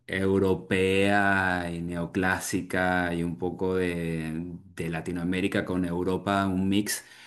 europea y neoclásica y un poco de, de Latinoamérica con Europa, un mix.